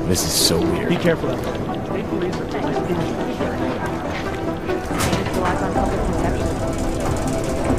This is so weird. Be careful State police are placed in the State on public conception.